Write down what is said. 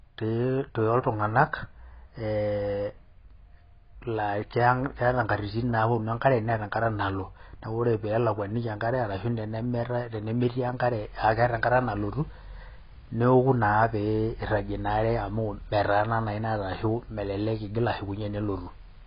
pee iltung'anak ee laa keang keeta inkatitin naapotu enkare, neeta enkata nalo. Neeku ore pee elakuaniki enkare ashu ene meetai tenemeti enkare aa keeta enkata nalotu newoku naa pee iragie ina are amu metaana naa ina are ashu melelek igil ashukunye enelotu.